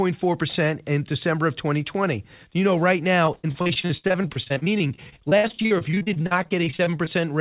1.4% in December of 2020. You know, right now, inflation is 7%, meaning last year, if you did not get a 7%